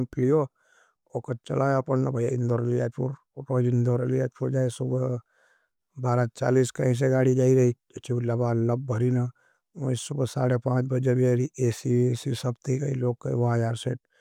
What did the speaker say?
मुझे सुबर साड़े पाँज बज़े बियरी एसी, एसी सब थी। गई लोग कहे, वाह यार सेट,